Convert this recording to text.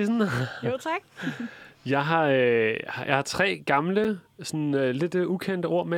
quizzen. Jo, tak. jeg, har, øh, jeg har tre gamle, sådan øh, lidt øh, ukendte ord med